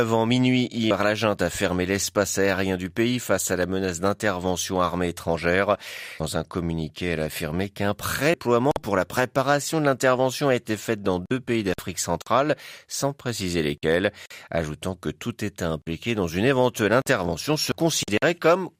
avant minuit hier soir, la junte a fermé l'espace aérien du pays face à la menace d'intervention armée étrangère. Dans un communiqué, elle a affirmé qu'un pré-déploiement pour la préparation de l'intervention a été faite dans deux pays d'Afrique centrale, sans préciser lesquels, ajoutant que tout État impliqué dans une éventuelle intervention sera considéré comme